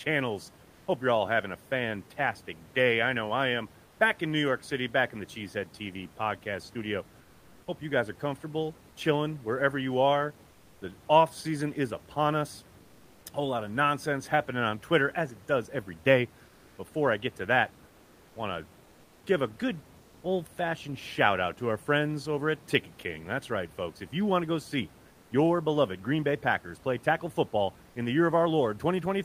channels. Hope you're all having a fantastic day. I know I am back in New York City, back in the Cheesehead TV podcast studio. Hope you guys are comfortable, chilling wherever you are. The off season is upon us. A whole lot of nonsense happening on Twitter, as it does every day. Before I get to that, want to give a good old fashioned shout out to our friends over at Ticket King. That's right, folks. If you want to go see your beloved Green Bay Packers play tackle football in the year of our Lord 2023,